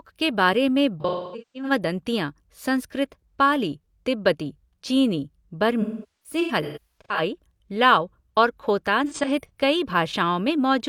के बारे में बौद्ध किंवदंतियाँ संस्कृत, पाली, तिब्बती, चीनी, बर्मी, सिंहल, थाई, लाओ और खोतान सहित कई भाषाओं में मौजूद